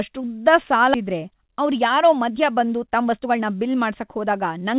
ನಾವಷ್ಟುದ್ದ ಸಾಲಾಗ್‌ ಕಾಯ್ತಿದ್ರೆ ಅವ್ರ್‌ ಯಾರೋ ಮಧ್ಯ ಬಂದು ತಮ್‌ ವಸ್ತುಗಳ್ನ ಬಿಲ್‌ ಮಾಡ್ಸಕ್‌ ಹೋದಾಗ ನಂಗ್‌